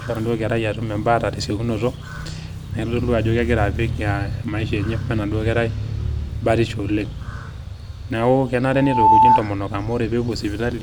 arashu enaduoo kerai atum embaata asioki tesiokinoto, niaku itodolu ajo kegira apika maisha enye wenaduo kerai batisho oleng . Niaku kenare nitukuji ntomonok amu ore peepuo sipitali,